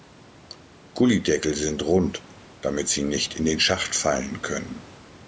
Gullydeckel sind rund, damit sie nicht in den Schacht fallen können.